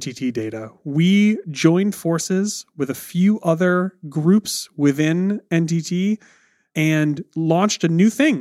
NTT Data. We joined forces with a few other groups within NTT and launched a new thing